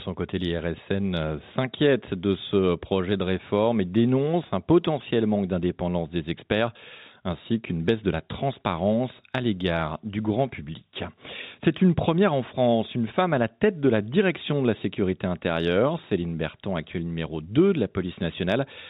son côté, l'IRSN euh, s'inquiète de ce projet de réforme et dénonce un potentiel manque d'indépendance des experts ainsi qu'une baisse de la transparence à l'égard du grand public. C'est une première en France, une femme à la tête de la direction de la sécurité intérieure, Céline Berton, actuelle numéro 2 de la police nationale,